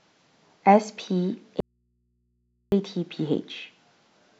S P A K T P H